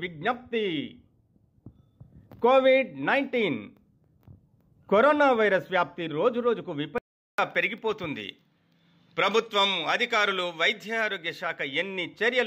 विज्ञप्ति Covid 19 corona virus వ్యాప్తి రోజురోజుకు విపరీతంగా పెరిగిపోతుంది ప్రభుత్వం అధికారులు వైద్య ఆరోగ్య శాఖ ఎన్ని చర్యలు